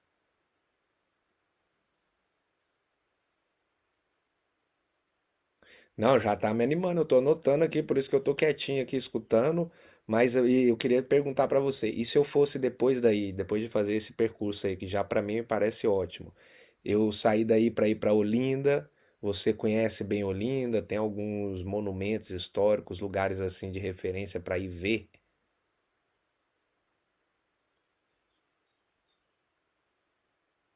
Não, já tá me animando, eu tô anotando aqui, por isso que eu tô quietinho aqui escutando, mas eu, e eu queria perguntar pra você, e se eu fosse depois daí, depois de fazer esse percurso aí, que já pra mim me parece ótimo, eu saí daí pra ir pra Olinda, você conhece bem Olinda, tem alguns monumentos históricos, lugares assim de referência pra ir ver,